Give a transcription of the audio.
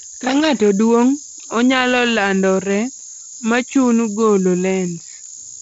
Ka ng'ato duong', onyalo landore ma chun golo lens